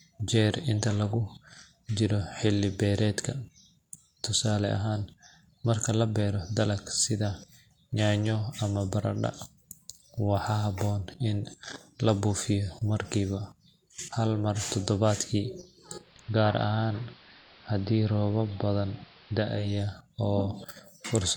jeer inta lagu jiro xilli beereedka. Tusaale ahaan, marka la beero dalag sida yaanyo ama baradhada, waxaa habboon in la buufiyo markiiba hal mar todobaadkii, gaar ahaan haddii roobab badani da’ayaan oo fursad